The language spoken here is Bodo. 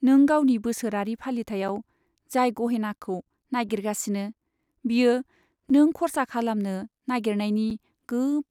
नों गावनि बोसोरारि फालिथाइआव जाय गहेनाखौ नागिरगासिनो, बेयो नों खर्सा खालामनो नागिरनायनि गोबां